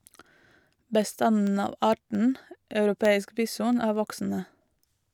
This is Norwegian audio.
Bestanden av arten europeisk bison er voksende.